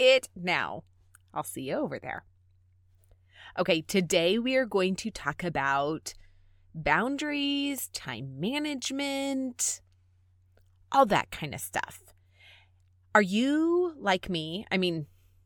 it now. I'll see you over there. Okay, today we are going to talk about boundaries, time management, all that kind of stuff. Are you like me? I mean,